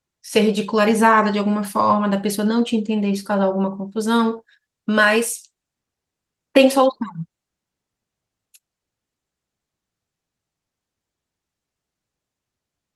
ser ridicularizada de alguma forma, da pessoa não te entender, isso causar alguma confusão, mas tem solução.